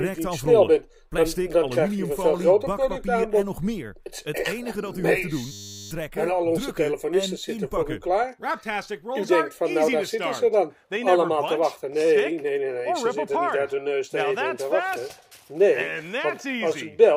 afrollen. Plastic, aluminiumfolie, bakpapier en nog meer. Het enige dat u hoeft te doen trekken, en al onze telefonisten zitten voor u klaar. U denkt van nou, daar zitten ze dan allemaal te wachten. Nee, nee, nee, nee. Ze zitten niet uit hun neus en te wachten. Nee, als belt,